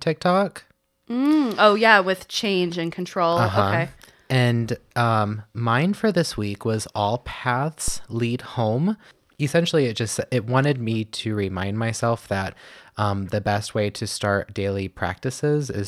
TikTok Mm. Oh yeah, with change and control. Uh-huh. Okay. And um, mine for this week was all paths lead home. Essentially, it just it wanted me to remind myself that um, the best way to start daily practices is